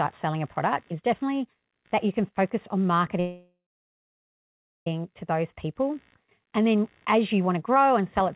start selling a product is definitely that you can focus on marketing to those people. And then as you want to grow and sell it